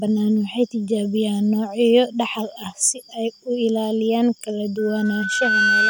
banaan waxay tijaabiyaan noocyo dhaxal ah si ay u ilaaliyaan kala duwanaanshaha noolaha.